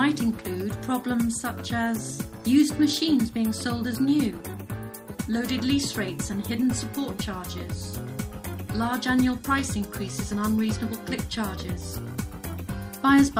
might include problems such as used machines being sold as new, loaded lease rates and hidden support charges, large annual price increases and unreasonable click charges. Buyer's